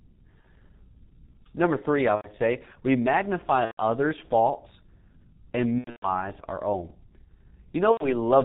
Number three, I say, we magnify others' faults and minimize our own. You know, love